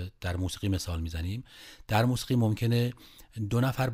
در موسیقی مثال میزنیم در موسیقی ممکنه دو نفر با